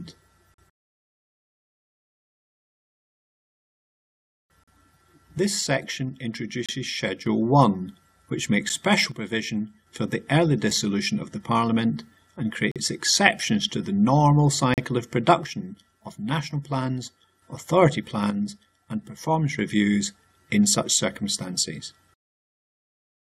This section introduces Schedule 1, which makes special provision for the early dissolution of the Parliament and creates exceptions to the normal cycle of production of national plans, authority plans, and performance reviews in such circumstances.